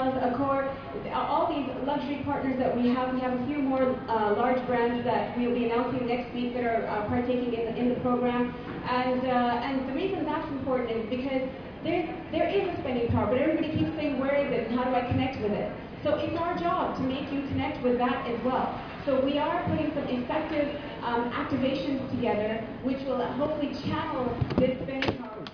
Accor, all these luxury partners that we have. We have a few more uh, large brands that we'll be announcing next week that are uh, partaking in the, in the program. And, uh, and the reason that's important is because there's, there is a spending power, but everybody keeps saying, where is it and how do I connect with it? So it's our job to make you connect with that as well. So we are putting some effective um, activations together, which will hopefully channel this spending power